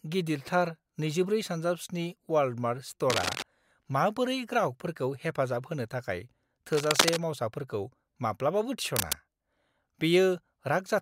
गिदिरथार 24x7 Walmart स्ट'रआ माबोरै ग्राहकफोरखौ हेफाजाब होनो थाखाय थोजासे मावसाफोरखौ माब्लाबाबो थिसना, बेयो राग